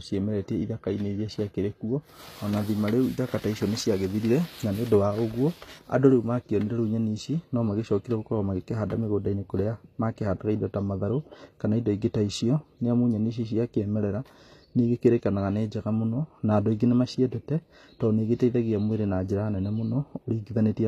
ciĩmeretie gĩthaka-inĩ ĩrĩa ciakĩrĩ kuo, ona thima rĩu ithaka ta icio nĩ ciagĩthirire na nĩ ũndũ wa ũguo andũ rĩu makĩonire rĩu nyenĩ ici nomagĩcokire gũkorwo magĩkĩhanda mĩgũnda-inĩ kũrĩa makĩhandaga ĩndo ta matharũ kana ĩndo ĩngĩ ta icio nĩamu nyenĩ icio cia kĩmerera nĩ ĩgĩkĩrĩkanaga nĩ njega mũno na andũ aingĩ nĩ maciendete tondũ nĩ ĩgĩteithagia mwĩrĩ na njĩra nene mũno ũringithanĩtie